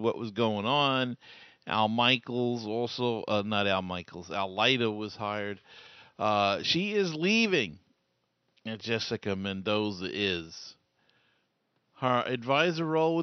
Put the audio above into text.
what was going on. Al Michaels also, uh, not Al Michaels, Al Leiter was hired. Uh, she is leaving. And Jessica Mendoza is her advisor role with